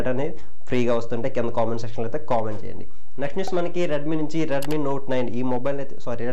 డేటాని ఫ్రీగా వస్తుంటే కింద కామెంట్ సెక్షన్లో అయితే కామెంట్ చేయండి నెక్స్ట్ న్యూస్ మనకి రెడ్మీ నుంచి రెడ్మీ నోట్ నైన్ ఈ మొబైల్ అయితే సారీ